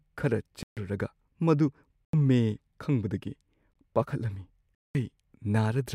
ꯈꯔ ꯆꯥꯔꯨꯔꯒ ꯃꯗꯨ ꯄꯨꯝꯃꯦ ꯈꯪꯕꯗꯒꯤ ꯄꯥꯈꯠꯂꯝꯃꯤ꯫ ꯑꯩ ꯅꯥꯔꯗ꯭ꯔꯅ